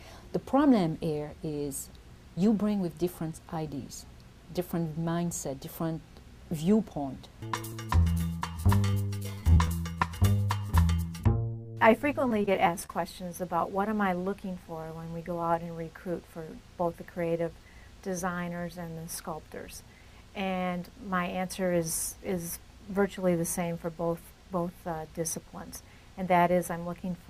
the problem here is you bring with different ideas, different mindset, different viewpoint. I frequently get asked questions about what am I looking for when we go out and recruit for both the creative designers and the sculptors. And my answer is, is virtually the same for both, both uh, disciplines. And that is I'm looking